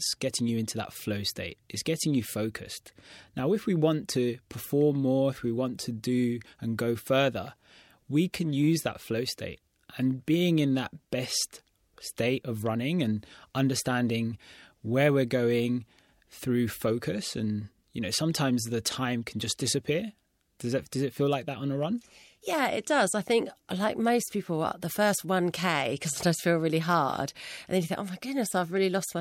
getting you into that flow state, it's getting you focused. Now, if we want to perform more, if we want to do and go further, we can use that flow state. And being in that best state of running and understanding where we're going through focus and you know sometimes the time can just disappear does it does it feel like that on a run yeah, it does. I think, like most people, uh, the first 1K because it does feel really hard. And then you think, oh my goodness, I've really lost my